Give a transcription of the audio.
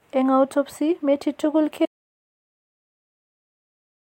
Eng' autopsy metit tugul